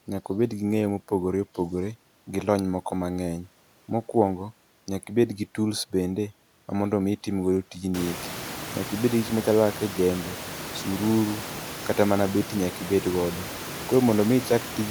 nyaka obed gi ng'eyo mopogore opogore gi lony moko mang'eny. Mokuongo, nyaka ibed gi tools bende ma mondo mi itimogo tijni eki, nyaka ibed gi gik machalo kaka jembe, sururu kata mana beti nyaka ibed godo. Koro mondo mi ichak tijni